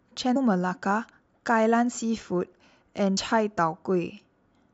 Chendol Melaka Kai Lan Seafood and Chai Tow Kuay